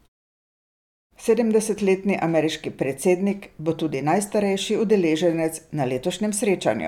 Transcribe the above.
Sedemdesetletni ameriški predsednik bo tudi najstarejši udeleženec na letošnjem srečanju.